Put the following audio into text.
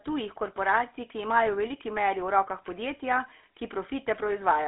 tujih korporacij, ki imajo v veliki meri v rokah podjetja, ki profite proizvajajo.